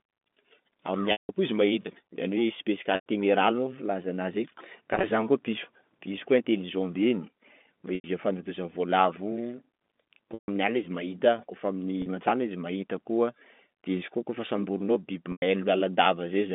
aminy koa izy mahita ndraindray izy espece cartemeral moa filaza nazy iny, karah zany koa piso, piso koa intelligent be iny, izy fa mifandoto aminy volavo, aminy alina izy mahita, kôfa aminy mantsana izy mahita koa, de izy kôfa samborinao, biby mailo lalandava izay